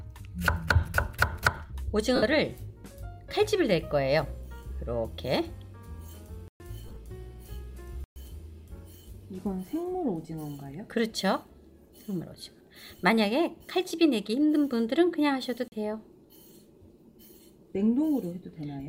오징어를 칼집을 낼 거예요. 이렇게. 이건 생물 오징어인가요? 그렇죠. 생물 오징어. 만약에 칼집이 내기 힘든 분들은 그냥 하셔도 돼요. 냉동으로 해도 되나요?